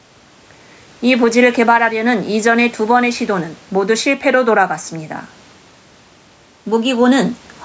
이 부지를 개발하려는 이전의 두 번의 시도는 모두 실패로 돌아갔습니다. 무기고는